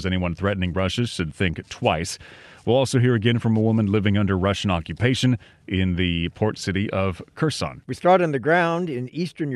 anyone threatening Russia should think twice. We'll also hear again from a woman living under Russian occupation in the port city of Kherson. We start on the ground in eastern